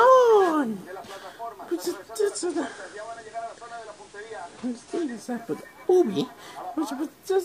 Exatlon! Still is that, but Oobi... And